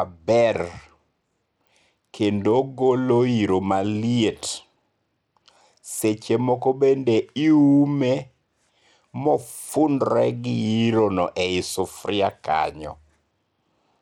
maber kendo golo hiro maliet, sechemoko bende iume mofundre gi irono e sufuria kanyo